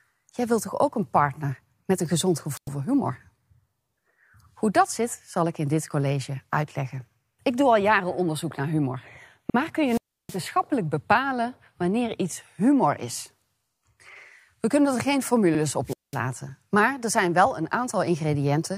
Jij wilt toch ook een partner met een gezond gevoel voor humor? Hoe dat zit, zal ik in dit college uitleggen. Ik doe al jaren onderzoek naar humor. Maar kun wetenschappelijk bepalen wanneer iets humor is? We kunnen er geen formules op loslaten. Maar er zijn wel een aantal ingrediënten